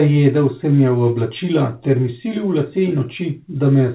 Zajedel se mi je v oblačila ter mi silil v lase in oči, da me je